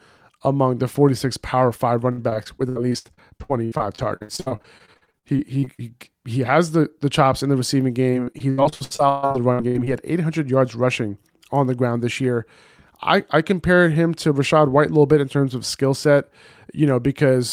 among the 46 Power 5 running backs with at least 25 targets. So he he he, has the, the chops in the receiving game. He's also solid in the run game. He had 800 yards rushing on the ground this year. I, I compare him to Rachaad White a little bit in terms of skill set, you know, because,